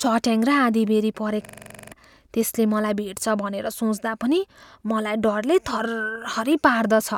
चट्याङ र आँधी बेह्री परेका त्यसले मलाई भेट्छ भनेर सोच्दा पनि मलाई डरले थरहरी पार्दछ।